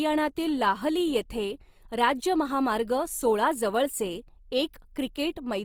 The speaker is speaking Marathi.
हरियाणातील लाहली येथे राज्य महामार्ग सोळा जवळचे एक क्रिकेट